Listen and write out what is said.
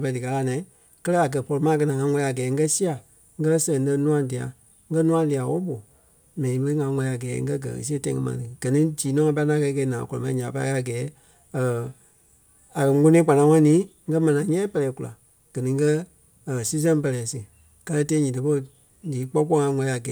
nîa-pɛlɛɛ díkaa la naa. Kɛ́lɛ a kɛ̀ pɔri ma a kɛ̀ naa ŋa wɛli a gɛɛ ŋ́gɛ sia ŋ́gɛ sɛŋ lɛ́ nûa dia, ŋ́gɛ nûa lîa-woo ɓo. M̀ɛnii ɓé ŋa wɛli a gɛɛ ŋ́gɛ gɛ̀ e siɣe tãi ŋí ma le. Gɛ ni dii nɔ ŋa pai ŋaŋ kɛi gɛ́i naa kɔlɔ ma nya ɓé pai a gɛɛ a kɛ̀ kponoi kpanaŋɔɔi nii ŋ́gɛ manaa ɣɛɛ pɛlɛɛ kula gɛ ni ŋ́gɛ sii sɛŋ pɛlɛɛ si. Kɛlɛ tee nyiti polu dii kpɔ́ kpɔɔi ŋa wɛli a